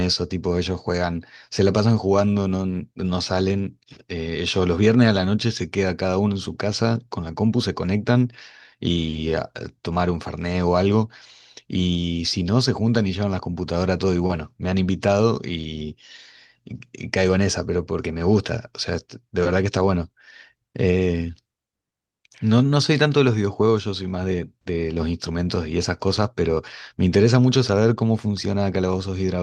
eso, tipo, ellos juegan, se la pasan jugando, no, no salen, eh, ellos los viernes a la noche se queda cada uno en su casa con la compu, se conectan y a, a tomar un fernet o algo y si no, se juntan y llevan la computadora todo y bueno, me han invitado y, y- y caigo en esa, pero porque me gusta, o sea, est- de verdad que está bueno. Eh, no, no soy tanto de los videojuegos, yo soy más de, de los instrumentos y esas cosas, pero me interesa mucho saber cómo funciona Calabozos y